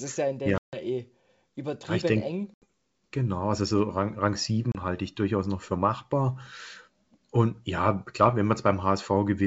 ist ja in der ja. eh übertrieben denk, eng. Genau, also so Rang, Rang 7 halte ich durchaus noch für machbar. Und ja, klar, wenn wir jetzt beim HSV